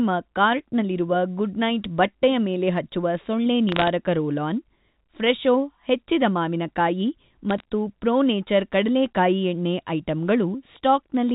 ಕಾರ್ಟ್‌ನಲ್ಲಿರುವ ಗುಡ್‌ನೈಟ್‌ ಬಟ್ಟೆಯ ಮೇಲೆ‌ ಹಚ್ಚುವ ಸೊಳ್ಳೆ ನಿವಾರಕ ರೋಲ್‌ ಆನ್‌ ಫ್ರೆಶೋ ಹೆಚ್ಚಿದ ಮಾವಿನಕಾಯಿ ಮತ್ತು ಪ್ರೋ ನೇಚರ್ ಕಡಲೇಕಾಯಿ ಎಣ್ಣೆ ಐಟಂಗಳು ಸ್ಟಾಕ್‌ನಲ್ಲಿಲ್ಲ.